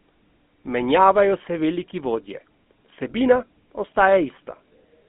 Menjavajo se veliki vodje, vsebina ostaja ista.